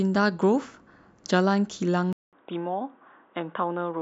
Grove Jalan Kilang Timor and Towner